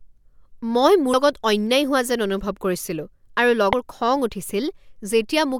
মই মোৰ লগত অন্যায় হোৱা যেন অনুভৱ কৰিছিলো আৰু লগতে মোৰ খং উঠিছিল যেতিয়া মোক